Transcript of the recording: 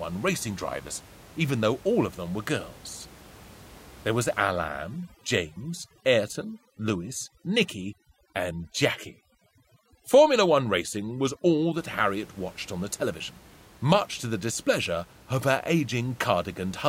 One racing drivers, even though all of them were girls. There was Alan, James, Ayrton, Lewis, Nicky, and Jackie. Formula One racing was all that Harriet watched on the television, much to the displeasure of her aging cardiganed